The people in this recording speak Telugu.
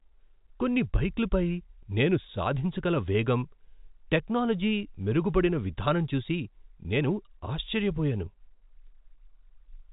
కొన్ని బైక్లపై నేను సాధించగల వేగం, టెక్నోలోజి మెరుగుపడిన విధానం చూసి నేను ఆశ్చర్యపోయాను.